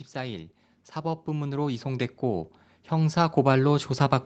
24일 사법부문으로 이송됐고 형사 고발로 조사받고